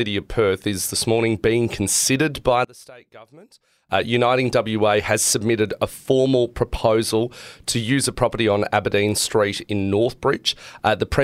City of Perth is this morning being considered by the state government. Uh, Uniting WA has submitted a formal proposal to use a property on Abbott. Aberdeen Street in Northbridge. Uh, the